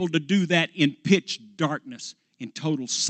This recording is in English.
to do that in pitch darkness, in total